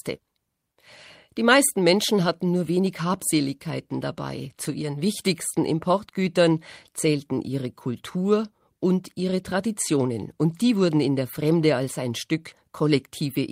Die meisten Menschen hatten nur wenig Habseligkeiten dabei. Zu ihren wichtigsten Importgütern zählten ihre Kultur und ihre Traditionen, und die wurden in der Fremde als ein Stück kollektive